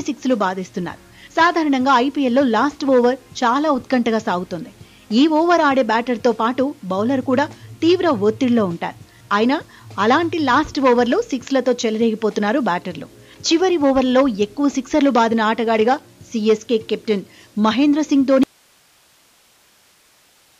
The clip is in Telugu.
సిక్స్లు బాధిస్తున్నారు సాధారణంగా ఐపీఎల్లో లాస్ట్ ఓవర్ చాలా ఉత్కంఠగా సాగుతుంది ఈ ఓవర్ ఆడే బ్యాటర్తో పాటు బౌలర్ కూడా తీవ్ర ఒత్తిడిలో ఉంటారు అయినా అలాంటి లాస్ట్ ఓవర్లో సిక్స్లతో చెలరేగిపోతున్నారు బ్యాటర్లు చివరి ఓవర్లో ఎక్కువ సిక్సర్లు బాదిన ఆటగాడిగా సిఎస్కే కెప్టెన్ మహేంద్ర సింగ్ ధోని చరిత్రలో